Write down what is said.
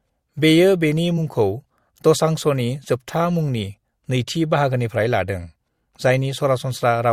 "बेयो बेनि मुंखौ दोसांझनि जोबथा मुंनि नैथि बाहागोनिफ्राय लादों, जायनि सरासनस्रा